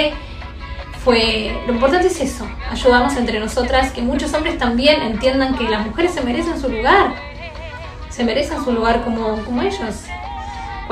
fue, lo importante es eso, ayudarnos entre nosotras, que muchos hombres también entiendan que las mujeres se merecen su lugar, se merecen su lugar como, como ellos.